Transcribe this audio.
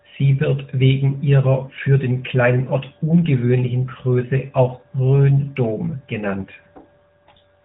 Sie wird wegen ihrer für den kleinen Ort ungewöhnlichen Größe auch „Rhön-Dom“ genannt.